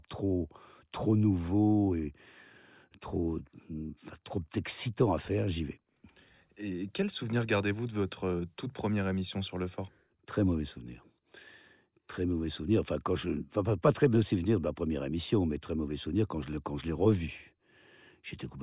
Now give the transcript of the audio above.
trop, trop nouveau et trop, trop excitant à faire, j'y vais. Et quel souvenir gardez-vous de votre euh, toute première émission sur le fort Très mauvais souvenir très mauvais souvenir, enfin, quand je, pas très mauvais souvenir de ma première émission, mais très mauvais souvenir quand je, l'ai revu. J'étais